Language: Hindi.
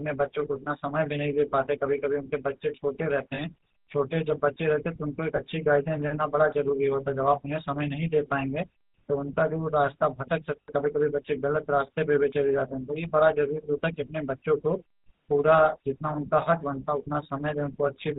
अपने बच्चों को उतना समय भी नहीं दे पाते कभी कभी उनके बच्चे छोटे रहते हैं छोटे जब बच्चे रहते हैं तो उनको एक अच्छी गाइडेंस देना बड़ा जरूरी होता है जब आप उन्हें समय नहीं दे पाएंगे तो उनका जो रास्ता भटक सकते कभी कभी बच्चे गलत रास्ते पे भी चले जाते हैं तो ये बड़ा जरूरी होता है कि अपने बच्चों को पूरा जितना उनका हक बनता है उतना समय दें उनको अच्छी